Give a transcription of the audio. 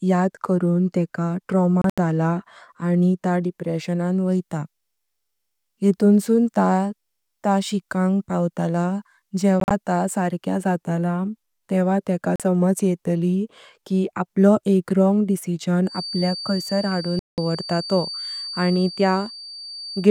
याद करून तेका ट्रॉमा झाला आणि ता डिप्रेशनान वोईता। येटुंसुन ता ता शिकांग पाव्तला जेवा ता सर्क्या जाता आता तवा तेका समज येतली की आपलो एक रॉंग डिसीज़न आपल्या खाईसार हाडून दोवोरता तो आणि त्या